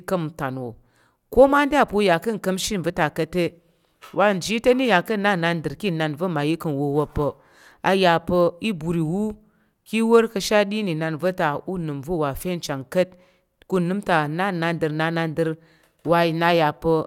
ka̱m ntan wo ko ma nda ya pa̱ uya ka̱ ukamshi va̱ta ka̱t te wa nji yi te nyi nya na ka̱ nnanɗər ka̱ inan va̱ mmayi ka̱ wuwop pa̱ a ya pa̱ i ɓur iwu ka̱ war ka̱ shi adim inan va̱ta unəm ve a fe chan ka̱t ka̱ nəm nandər nnandər wa i na ya pa